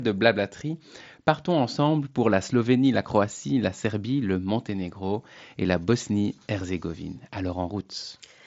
de blablaterie, partons ensemble pour la Slovénie, la Croatie, la Serbie, le Monténégro et la Bosnie-Herzégovine. Alors en route.